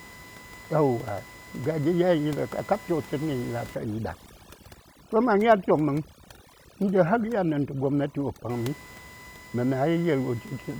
aeywa gya gi yan yiɗa kakab toh tsəngən lafiya yi ɗa ko yan mya chobməŋ indai har yan ɗantu gobnati wo paŋmi mə nayi yalwacheche